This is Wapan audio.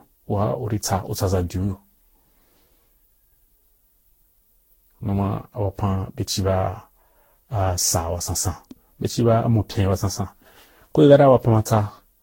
waa u ri tsa y tsaʒa diu nyaco waa u ri tsa u tsaʒa diu numa a wapan be ci ba a a asa wa sansan be ci ba mopyen wa sansan ko ke kata wapan ma tsa